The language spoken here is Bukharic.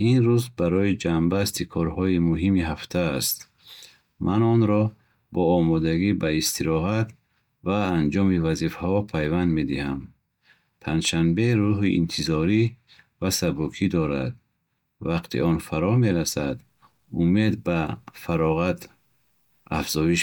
Ин рӯз барои ҷамъбасти корҳои муҳими ҳафта аст. Ман онро бо омодагӣ ба истироҳат ва анҷоми вазифаҳо пайванд медиҳам. Панҷшанбе рӯҳи интизорӣ ва сабукӣ дорад. Вақте он фаро мерасад, умед ба фароғат афзоиш